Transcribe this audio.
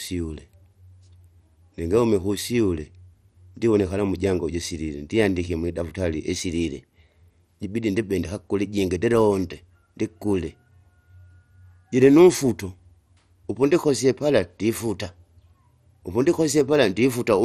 ukusyule, lingaume kusyule, ndiwona kalamu jangu jisilile ndyandike mwidaftari isilile, iibidi ndibenda hakule ijingi ndilonde ndikule. Jilinumfuto, upundikosie pala tifuta, upundikosie pala ndifuta